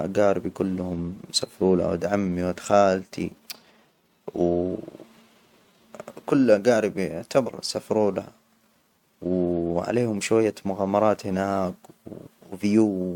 أجاربي كلهم سفرو لها ولد عمي ولد خالتي كل أجاربي يعتبر سفرولها وعليهم شوية مغامرات هناك، وفيو